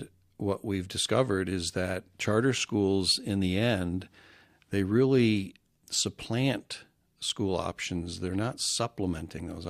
what we've discovered is that charter schools, in the end, they really supplant school options, they're not supplementing those